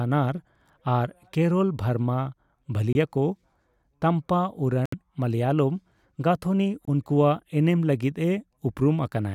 ᱠᱚᱛᱷᱟᱱᱟᱨ ᱟᱨ ᱠᱮᱨᱚᱞ ᱵᱷᱟᱨᱢᱟ ᱵᱷᱟᱞᱤᱭᱟᱠᱳ ᱛᱟᱢᱯᱟᱩᱨᱟᱱ ᱢᱟᱞᱚᱭᱟᱞᱚᱢ ᱜᱟᱹᱛᱷᱚᱱᱤ ᱩᱱᱠᱚᱣᱟᱜ ᱮᱱᱮᱢ ᱞᱟᱹᱜᱤᱫᱼᱮ ᱩᱯᱨᱩᱢ ᱟᱠᱟᱱᱟᱭ᱾